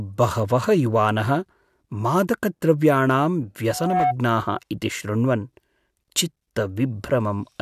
बहवः युवानः मादकद्रव्याणां व्यसनमग्नाः इति श्रुण्वन् चित्तविभ्रमम्